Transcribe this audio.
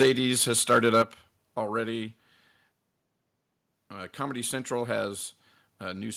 Mercedes has started up already. Uh, Comedy Central has new